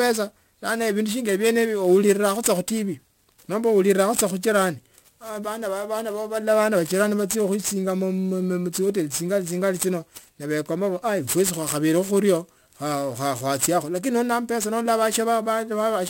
ambesa vindu shinga firie hivyo ulirako saa mtivi nomba ulirako saa khujirani abana ba jirani nebachilo khuisingamo mchihoteli chingali chingali chino wekomba fwesi kwakebeli khurio kwachiakho lakini noli na ambesa ulole batsio bachile